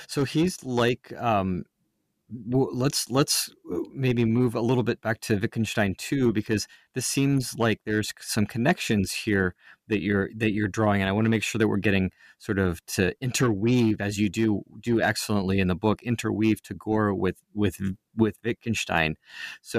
so he's like um let's let's uh, maybe move a little bit back to Wittgenstein too, because this seems like there's some connections here that you're that you're drawing, and I want to make sure that we're getting sort of to interweave as you do do excellently in the book, interweave Tagore with with with Wittgenstein.